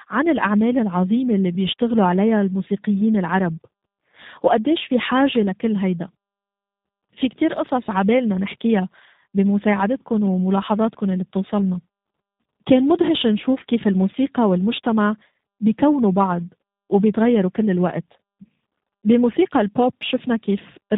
عن الأعمال العظيمة اللي بيشتغلوا عليها الموسيقيين العرب وقديش في حاجة لكل هيدا في كتير قصص عبالنا نحكيها بمساعدتكن وملاحظاتكن اللي بتوصلنا كان مدهش نشوف كيف الموسيقى والمجتمع بيكونوا بعض وبيتغيروا كل الوقت بموسيقى البوب شفنا كيف